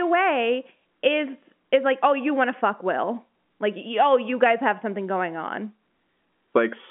away is is like, oh, you want to fuck Will. Like, oh, you guys have something going on. It's like,